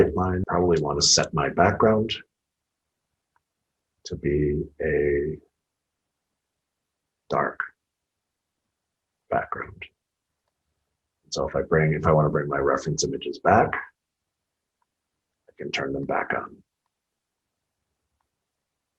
line, probably want to set my background to be a dark background. So if I bring, if I want to bring my reference images back, and turn them back on.